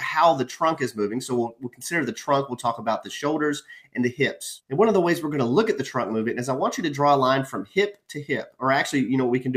how the trunk is moving. So we'll, we'll consider the trunk, we'll talk about the shoulders and the hips. And one of the ways we're gonna look at the trunk movement is I want you to draw a line from hip to hip, or actually, you know what we can do,